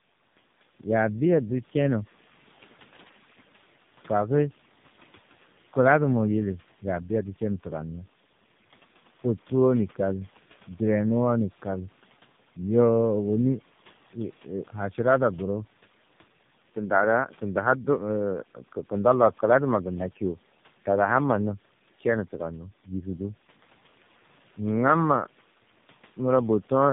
yaabi du čenu kagi kuladumuu yili yaabi a di čenu tuganú. Ôtuo ni kal, direnuuu ni kal, yoo ôwonni haširada guru tunda lau kuladuma gunna čûo, tada ha mannu čenu yûhudú. Ŋamma muro bôtu-ã